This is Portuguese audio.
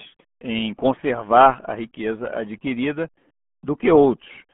em conservar a riqueza adquirida do que outros.